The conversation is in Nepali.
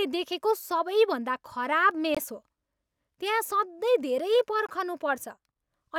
देखेको सबैभन्दा खराब मेस हो। त्यहाँ सधैँ धेरै पर्खनुपर्छ